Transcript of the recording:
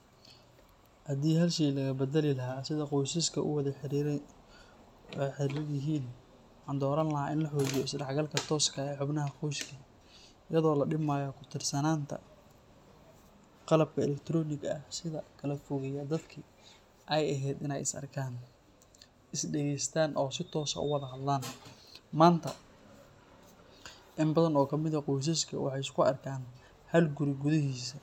Haddii hal shay laga beddeli lahaa sida qoysaska u wada xiriran yihiin, waxaan dooran lahaa in la xoojiyo isdhexgalka tooska ah ee xubnaha qoyska, iyadoo la dhimayo ku tiirsanaanta qalabka elektaroonigga ah ee kala fogeeya dadkii ay ahayd inay is arkaan, is dhageystaan oo si toos ah u wada hadlaan. Maanta, in badan oo kamid ah qoysaska waxay isku arkaan hal guri gudihiisa